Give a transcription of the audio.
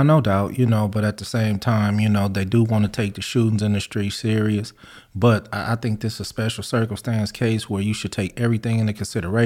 no doubt, you know, but at the same time, you know, they do want to take the shootings in the street serious. But I, I think this is a special circumstance case where you should take everything into consideration,